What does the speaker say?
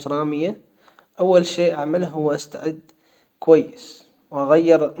اجرامية اول شيء أعمله وأستعد كويس وأغير